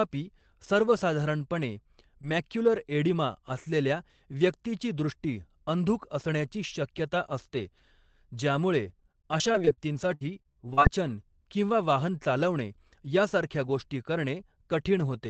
तथापि, सर्वसाधारणपणे, 'macular oedema' असलेल्या व्यक्तीची दृष्टी अंधुक असण्याची शक्यता असते, ज्यामुळे अशा व्यक्तींसाठी वाचन किंवा वाहन चालवणे यासारख्या गोष्टी करणे कठीण होते.